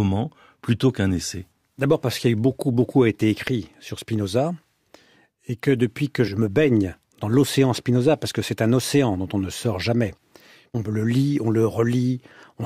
roman plutôt qu'un essai D'abord parce qu'il y a eu beaucoup, beaucoup a été écrit sur Spinoza, et que depuis que je me baigne dans l'océan Spinoza, parce que c'est un océan dont on ne sort jamais, on le lit, on le relit, on